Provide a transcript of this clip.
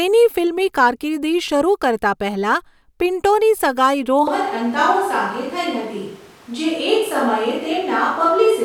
તેની ફિલ્મી કારકિર્દી શરૂ કરતા પહેલા, પિન્ટોની સગાઈ રોહન અંતાઓ સાથે થઈ હતી, જે એક સમયે તેમના પબ્લિસિસ્ટ